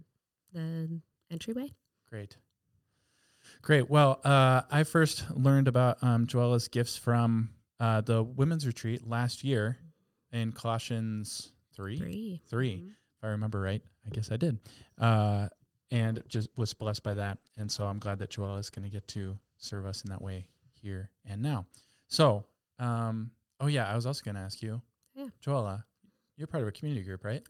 the entryway. Great. Great. Well, uh, I first learned about um, Joella's gifts from uh, the women's retreat last year in Colossians 3. 3. three mm-hmm. If I remember right, I guess I did. Uh, and just was blessed by that. And so I'm glad that Joella is going to get to serve us in that way here and now. So, um, oh, yeah, I was also going to ask you, yeah. Joella, you're part of a community group, right?